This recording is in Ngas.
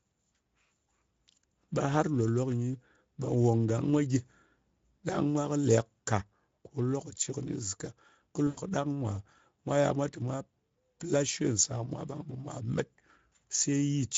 ɓa har lok lok yi ɓa bong gang gyi. Dang mwa kɨ lek ka ko lokkaci ni zika, kɨ ɗang mwa mwa yal lashi sar mwa ɓang, ɓa mwa mat sa yi